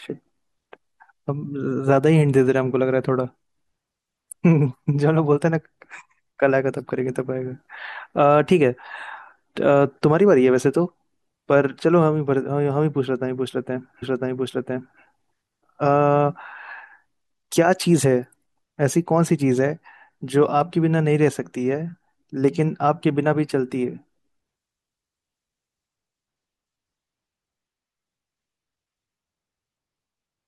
shit, हम ज्यादा ही hint दे दे रहे हैं हमको लग रहा है थोड़ा जो हम लोग बोलते हैं ना कल आएगा तब करेंगे तब आएगा अ, ठीक है अ, तुम्हारी बारी है वैसे तो पर चलो हम ही भर, हम हम ही पूछ लेते हैं हम ही पूछ लेते हैं अ, क्या चीज़ है ऐसी कौन सी चीज़ है जो आपके बिना नहीं रह सकती है लेकिन आपके बिना भी चलती है